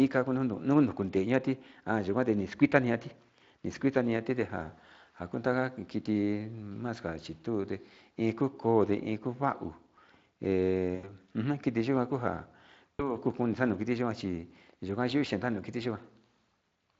inka nunu nunu kunteña ati nayikuante nixkutaña ñati nixkuta ña'ati ndeja ndajunta iti maxnga xhitunde ikokode ikuu va'o he njuan kiti yikuan kuja'a uxano kiti yikuan chi yikuan chi yuya yuu chi kitiyikuan.